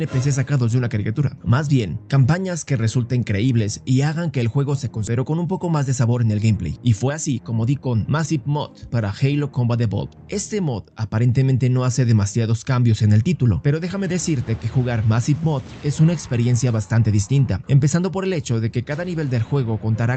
NPCs sacados de una caricatura, más bien, campañas que resulten creíbles y hagan que el juego se conserve pero con un poco más de sabor en el gameplay. Y fue así como di con Massive Mod para Halo Combat Evolved. Este mod aparentemente no hace demasiados cambios en el título, pero déjame decirte que jugar Massive Mod es una experiencia bastante distinta, empezando por el hecho de que cada nivel del juego contará